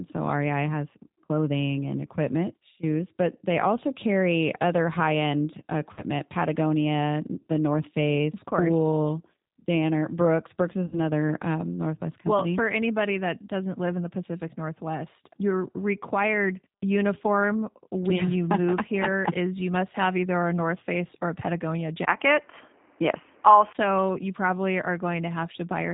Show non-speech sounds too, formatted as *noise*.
So REI has clothing and equipment, shoes, but they also carry other high end equipment Patagonia, the North Face, of course. Cool, Danner, Brooks. Brooks is another um, Northwest company. Well, for anybody that doesn't live in the Pacific Northwest, your required uniform when you *laughs* move here is you must have either a North Face or a Patagonia jacket. Yes. Also, you probably are going to have to buy